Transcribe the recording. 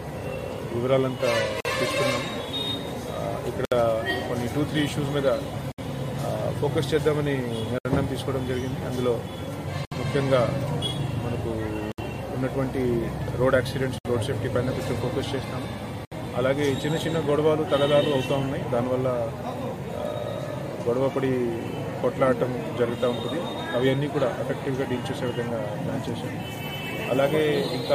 వివరాలంతా తీసుకున్నాం ఇక్కడ కొన్ని టూ త్రీ ఇష్యూస్ మీద ఫోకస్ చేద్దామని నిర్ణయం తీసుకోవడం జరిగింది అందులో ముఖ్యంగా మనకు ఉన్నటువంటి రోడ్ యాక్సిడెంట్స్ రోడ్ సేఫ్టీ పైన కొంచెం ఫోకస్ చేస్తాము అలాగే చిన్న చిన్న గొడవలు తగదాలు అవుతూ ఉన్నాయి దానివల్ల గొడవపడి కొట్లాడటం జరుగుతూ ఉంటుంది అవన్నీ కూడా ఎఫెక్టివ్గా డీల్ చేసే విధంగా ప్లాన్ చేశాం అలాగే ఇంకా